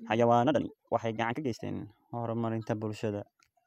Xayawaanadani waxay gacan ka geystaan ??horumarinta bulshada.